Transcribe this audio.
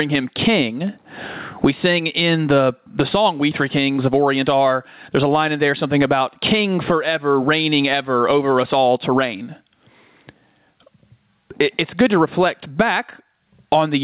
him king. We sing in the the song "We Three Kings of Orient Are." There's a line in there something about "King forever, reigning ever over us all to reign." It's good to reflect back on the